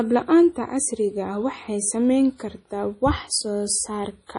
la'aanta casriga ah waxay saameyn kartaa wax soo saarka.